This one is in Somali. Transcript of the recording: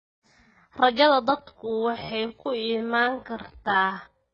Rajada dadku waxay ku iman kartaa